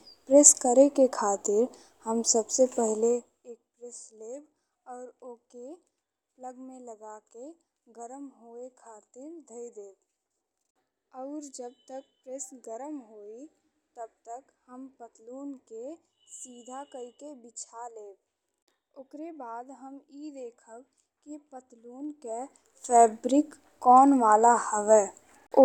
Press करेके खातिर हम सबसे पहिले एक प्रेस लेब अउर ओके प्लग में लगा के गरम होइ खातिर धई देब अउर जब तक प्रेस गरम होई तब तक हम पतलून के सीधा कई के बिछा लेब। ओकरे बाद हम ए देखब कि पतलून के फैब्रिक कौन वाला हवे।